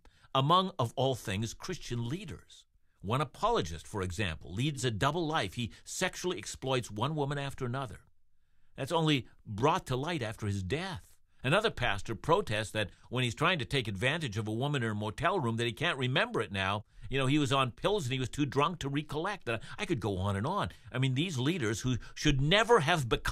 among, of all things, Christian leaders. One apologist, for example, leads a double life. He sexually exploits one woman after another. That's only brought to light after his death. Another pastor protests that when he's trying to take advantage of a woman in a motel room that he can't remember it now. You know, he was on pills and he was too drunk to recollect. Uh, I could go on and on. I mean, these leaders who should never have become